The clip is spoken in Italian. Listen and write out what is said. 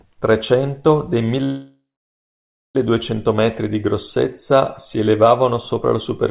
Trecento dei milleduecento metri di grossezza, si elevavano sopra la